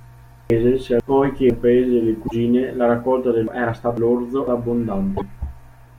Poi chiese se al paese delle cugine la raccolta dell'orzo era stata abbondante.